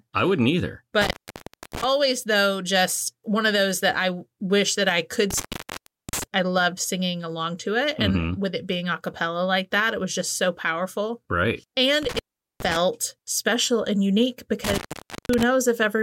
I wouldn't either. But always, though, just one of those that I wish that I could I loved singing along to it. And mm-hmm. with it being a cappella like that, it was just so powerful. Right. And felt special and unique because knows if